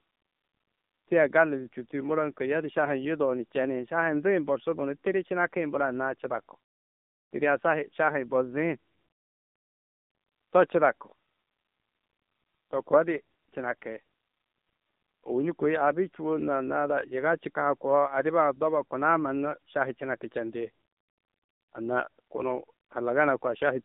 Tia gali di čûduti muro kuyodi šahi yudou ni čeni šahi ndo-ĩ borsu gunú, tiri činakĩ muro anna-ã čidaku tiri a šahi šahi-ĩ bozĩ to čidaku. To koo di činaki. Ôwonni kôi abi čûwo nû anna ada yiga čîkã koo adiba-ã doba kuna-ã mannu šahi činaku čendi. Anna kunu halagana koa šahi